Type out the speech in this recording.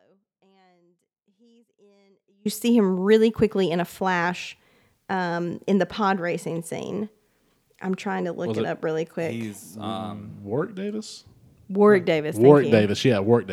see him really quickly in a flash um, in the pod racing scene. I'm trying to look it, it, up really quick. He's um, Warwick Davis. Warwick Davis. Warwick Davis. Yeah, Warwick